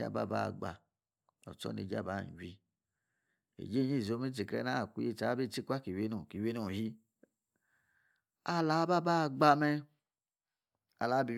aba baa' gbaa' otsorneijie aba' ajuii. ijiji isom itsikre kwu-iyetsi na bi itsi ku aki iwienun ki iwienon shie. Alaba gba meh, ala bi